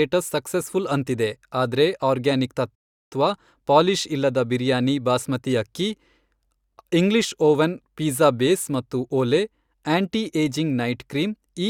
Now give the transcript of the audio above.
status successful ಅಂತಿದೆ, ಆದ್ರೆ organic ತತ್ತ್ವ, ಪಾಲಿಷ್ ಇಲ್ಲದ ಬಿರಿಯಾನಿ ಬಾಸ್ಮತಿ ಅಕ್ಕಿ, ಇಂಗ್ಲಿಷ್ ಒವನ್ ಪಿಜ಼್ಜಾ ಬೇಸ್ ಮತ್ತು ಓಲೆ, ಆಂಟಿ ಏಜಿಂಗ್ ನೈಟ್ ಕ್ರೀಂ, ಈ